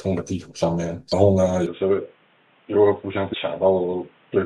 同一个地图上面，然后呢，有时候又会互相去抢到对